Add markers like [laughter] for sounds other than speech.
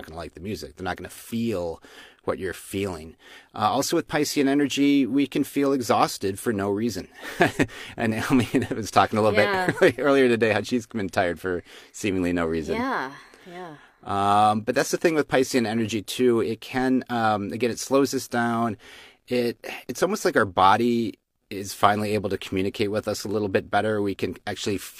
going to like the music. They're not going to feel what you're feeling. Uh, also, with Piscean energy, we can feel exhausted for no reason. [laughs] and I mean, [laughs] I was talking a little yeah. bit [laughs] earlier today how she's been tired for seemingly no reason. Yeah, yeah. Um, but that's the thing with Piscean energy too. It can, um, again, it slows us down. It it's almost like our body is finally able to communicate with us a little bit better. We can actually